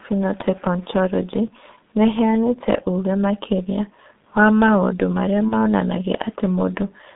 Phenotype Ontology nĩ ĩheanĩte ũge makĩria wa maũndũ marĩa monanagia atĩ mũndũ